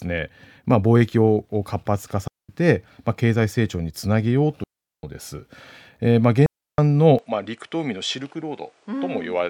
ね、まあ、貿易を活発化さて、まあ、経済成長につなげようとのです。えー、まあ、現版の、まあ、陸と海のシルクロードとも呼ば,、